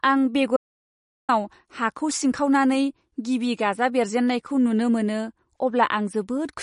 आं बेगर उनाव हाखौ सिंखावनानै गिबि गाजा बेरजेन्नायखौ नुनो मोनो अब्ला आं जोबोद